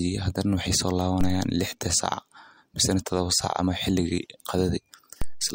siiyaa hadan waxay soo laabanayaan lixta saac mise todoba saac ama xiligii qadadi Isla